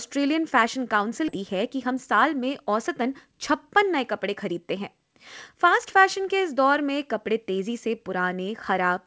Australian fashion council है कि हम साल में औसतन छप्पन नए कपड़े खरीदते हैं फास्ट फैशन के इस दौर में कपड़े तेजी से पुराने खराब